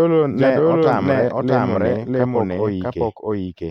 Jadolo ne otamre lemo ne kapok oike.